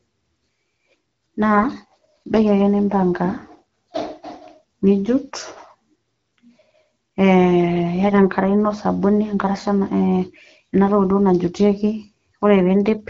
naa ibaiki ake nimpaga, nijut ee iyata enkare ino osabuni, ena toki duo najuteiki, ore pee iidip